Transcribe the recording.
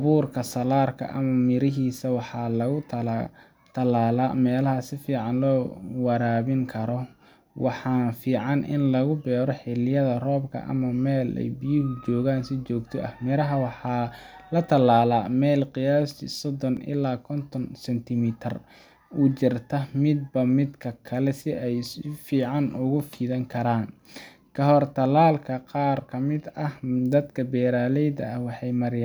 Abuurka salaarka ama mirihiisa waxaa lagu tallaalaa meelaha si fiican loo waraabin karo, waxaana fiican in lagu beero xilliyada roobka ama meel ay biyuhu joogaan si joogto ah. Miraha waxaa la tallaalaa meel qiyaastii sodon ilaa kontom cenitimeter u jirta midba midka kale si ay si fiican ugu fidi karaan. Ka hor tallaalka, qaar ka mid ah dadka beeraleyda ah waxay mariyaan